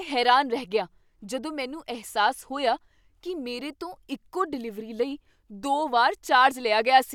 ਹੈਰਾਨ ਰਹਿ ਗਿਆ ਜਦੋਂ ਮੈਨੂੰ ਅਹਿਸਾਸ ਹੋਇਆ ਕੀ ਮੇਰੇ ਤੋਂ ਇੱਕੋ ਡਿਲੀਵਰੀ ਲਈ ਦੋ ਵਾਰ ਚਾਰਜ ਲਿਆ ਗਿਆ